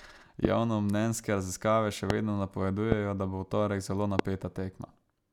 Javnomnenjske raziskave še vedno napovedujejo, da bo v torek zelo napeta tekma.